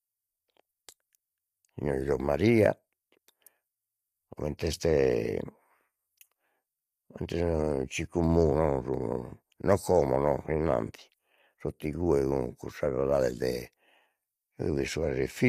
signor Giommaria coment'est comente si naraiat Ciccu Mu non como no innanti tot'igue cun cussas 'odales de bi fit su caseifiziu